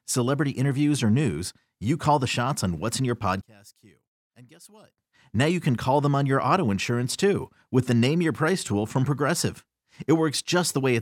celebrity interviews or news, you call the shots on what's in your podcast queue. And guess what? Now you can call them on your auto insurance too, with the Name Your Price tool from Progressive. It works just the way it